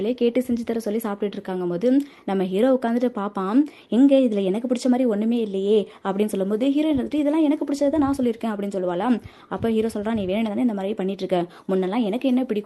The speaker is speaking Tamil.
அவளே கேட்டு செஞ்சு தர சொல்லி சாப்பிட்டுட்டு இருக்காங்க போது நம்ம ஹீரோ உட்காந்துட்டு பார்ப்பான் எங்கே இதில் எனக்கு பிடிச்ச மாதிரி ஒன்றுமே இல்லையே அப்படின்னு சொல்லும்போது ஹீரோயின் வந்துட்டு இதெல்லாம் எனக்கு பிடிச்சதை நான் சொல்லியிருக்கேன் அப்படின்னு சொல்லுவாளாம் அப்போ ஹீரோ சொல்கிறான் நீ வேணும் தானே இந்த மாதிரி பண்ணிட்டு இருக்க முன்னெல்லாம் எனக்கு என்ன